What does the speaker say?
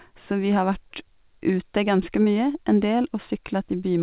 Så vi har vært ute ganske mye en del, og syklet i